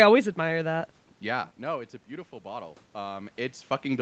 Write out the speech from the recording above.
always admire that. Yeah, no, it's a beautiful bottle. Um, it's fucking